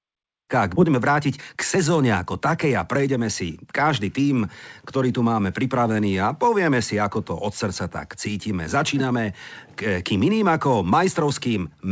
návratka k poďme vrátiť k sezóne ako takej a prejdeme si každý tým, ktorý tu máme pripravený a povieme si, ako to od srdca tak cítime. Začíname kým eh, iným ako majstrovským